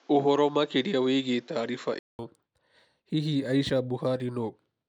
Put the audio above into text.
Ũhoro makĩria wĩgiĩ taariba ĩno. Hihi Aisha Buhari nũũ?